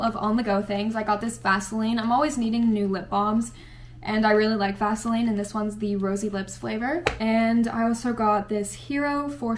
of on-the-go things. I got this Vaseline. I'm always needing new lip balms and I really like Vaseline, and this one's the Rosy Lips flavor. And I also got this Hero Force